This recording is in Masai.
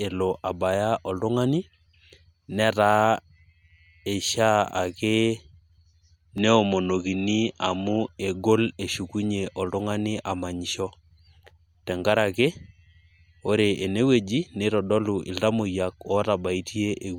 elo abaya oltungani netaa eishaa ake neomonokini ake amu, egol eshukunye oltungani amanyisho tenkaraki ore ene wueji nitodolu iltamoyia otabaitie